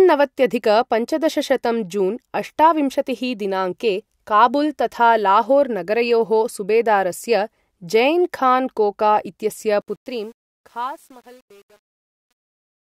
षण्णवत्यधिक पञ्चदशशतं जून् अष्टाविंशतिः दिनाङ्के, काबुल् तथा लाहोर् नगरयोः सुबेदारस्य ज़ैन् खान् कोका इत्यस्य पुत्रीं खास् महल् बेगम् इत्येनां